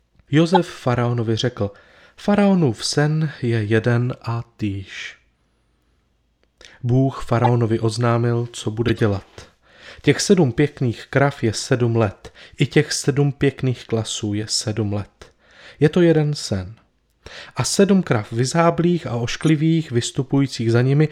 Josef faraonovi řekl, faraonův sen je jeden a týž. Bůh faraonovi oznámil, co bude dělat – Těch sedm pěkných krav je sedm let, i těch sedm pěkných klasů je sedm let. Je to jeden sen. A sedm krav vyzáblých a ošklivých, vystupujících za nimi,